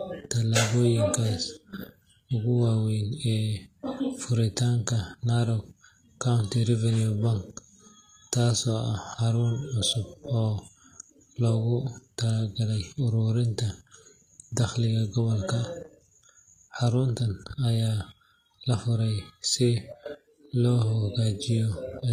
tallaabooyinkiisa ugu waaweyn waa furitaanka Narok County Revenue Bank, taasoo ah xarun cusub oo loogu talagalay ururinta dakhliga gobolka. Xaruntan ayaa la furay si loo hagaajiyo